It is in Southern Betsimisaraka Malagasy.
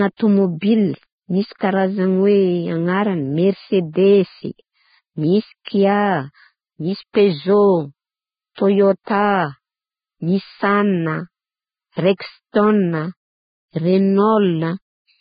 tômôbily, misy karazagny hoe agnarany: Mersedesy, misy Kia, misy Peugeot, Toyota, Nissan, Rexton, Renault,